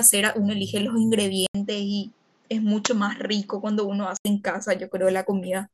casera uno elige los ingredientes y es mucho más rico cuando uno hace en casa, yo creo, la comida.